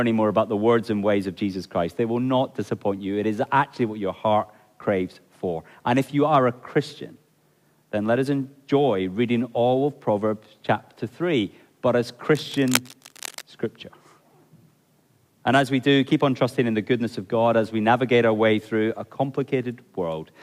learning more about the words and ways of Jesus Christ. They will not disappoint you. It is actually what your heart craves for. And if you are a Christian, then let us enjoy reading all of Proverbs chapter 3, but as Christian scripture. And as we do, keep on trusting in the goodness of God as we navigate our way through a complicated world.